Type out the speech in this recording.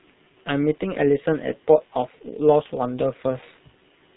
I'm meeting Alisson at Port of Lost Wonder first